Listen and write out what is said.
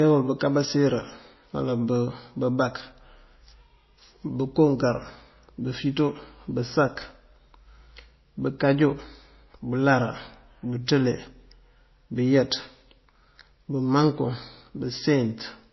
kajábul bëkabaserá wala bëbak, bëkoonkar, bëfito, bësak, bëkajú, bëláara, bëţëli, bëyat, bëmankuŋ, bëseent,